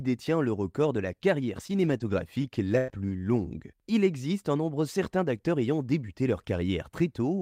détient le record de la carrière cinématographique la plus longue. Il existe un nombre certain d'acteurs ayant débuté leur carrière très tôt, au